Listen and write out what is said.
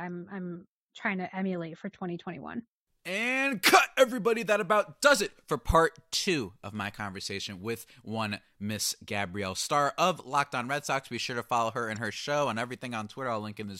I'm I'm trying to emulate for 2021. And cut, everybody. That about does it for part two of my conversation with one Miss Gabrielle Star of Locked On Red Sox. Be sure to follow her and her show and everything on Twitter. I'll link in the